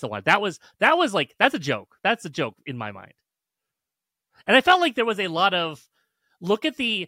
still want it." That was that was like that's a joke. That's a joke in my mind. And I felt like there was a lot of look at the